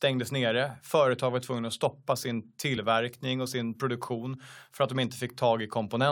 stängdes nere. Företag var tvungna att stoppa sin tillverkning och sin produktion för att de inte fick tag i